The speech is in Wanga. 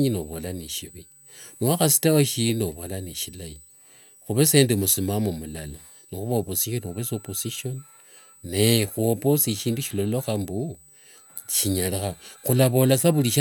novola neshivi. Niwakhasita weshindu novola neshilai. Khuvesa nende msimamo mlala, nikhuva opposition khuvesa opposition. Ne khuoposie shindu shilolokha mbu shinyalikha khulavola sa shia